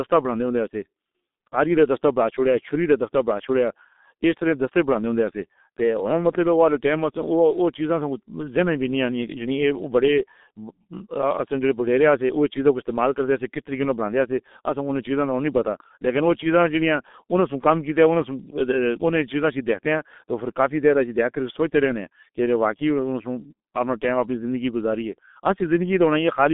دست بنا دے ہوں۔ اری دا دست چھوڑا۔ چھری دا دست چھڑیا۔ اس طرح دست بنا دے ہوں ایسے۔ مطلب ٹائم توں چیز جنہاں نے وڈے بُجھیریاں توں اوہ چیز دا استعمال کر دے سی۔ کس طرحیں نے بنا دتیا سی؟ اُن چیزاں دا پتہ نہیں۔ لیکن اوہ چیزاں جنہاں نے کم کیتیاں اُن چیزاں توں پھر کافی دیر تک سوچدے رہݨے لئی۔ باقی اپݨا ٹائم اپݨی زندگی گزارے ہے۔ اسی زندگی خالی